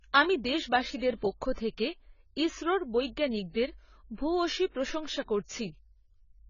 আমি দেশবাসীদের পক্ষ থেকে ইসরোর বৈজ্ঞানিকদের ভূয়সী প্রশংসা করছি।